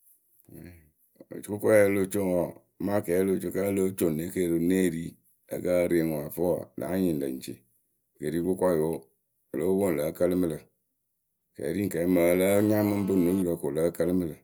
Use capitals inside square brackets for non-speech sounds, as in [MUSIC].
[UNINTELLIGIBLE] kʊkɔɛ o lo co ŋwɨ wɔ ma kɛɛ lo co kǝ́ o lóo co ne keeriu née ri ǝ kǝ ere ŋwɨ ǝ fɨ wɔ láa nyɩŋ lǝ̈ ŋ ci ke ri kʊkɔyoo o lóo pwoŋ lǝ́ǝ kǝlɨ mɨ lǝ̈ kɛɛri ŋ kɛɛ mɨŋ ǝ lǝ́ǝ nya mɨŋ pɨ no yurǝ ko lǝ́ǝ kǝlɨ mɨ lǝ̈